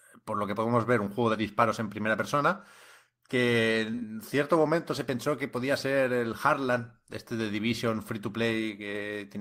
por lo que podemos ver, un juego de disparos en primera persona, que en cierto momento se pensó que podía ser el Heartland, este de Division Free to Play, que tiene